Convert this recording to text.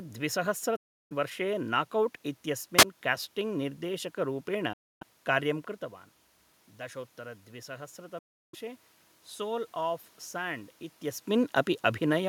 द्विसहस्र वर्षे knock out इत्यस्मिन् कास्टिङ्ग् निर्देशक रूपेण कार्यं कृतवान् । दशोत्तर द्विसहस्र वर्षे सोल् आफ् साण्ड् इत्यस्मिन् अपि अभिनयम्